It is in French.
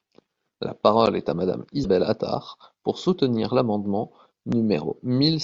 La parole est à Madame Isabelle Attard, pour soutenir l’amendement numéro mille